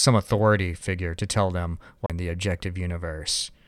some authority figure to tell them what's in the objective universe.